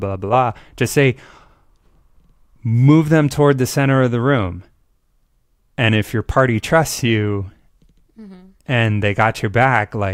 blah blah, just say move them toward the center of the room. And if your party trusts you mm-hmm. and they got your back, like